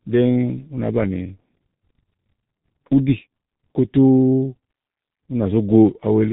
ɖɛ́ɛŋúú ú nàá banìi uɖí kótóó, ú nà zó go awu elí